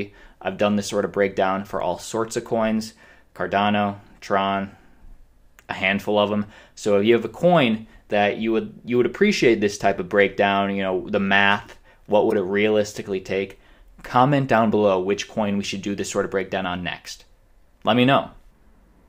I've done this sort of breakdown for all sorts of coins Cardano, Tron, a handful of them. So if you have a coin that you would you would appreciate this type of breakdown, you know, the math, what would it realistically take? Comment down below which coin we should do this sort of breakdown on next. Let me know.